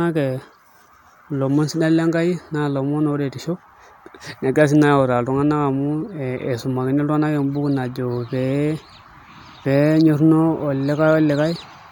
ee ilomon sidan le Enkai, ilomon ooretisho negira sii naai autaa iltung'anak amu isumakini iltung'anak embuku najo pee enyorruno olikae olikae